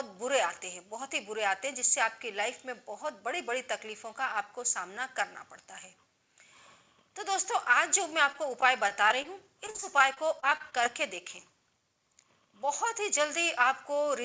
बुरे आते हैं बहुत ही बुरे आते हैं जिससे आपकी लाइफ में बहुत बड़ी बड़ी तकलीफ़ों का आपको सामना करना पड़ता है तो दोस्तों आज जो मैं आपको उपाय बता रही हूँ इस उपाय को आप करके देखें बहुत ही जल्दी आपको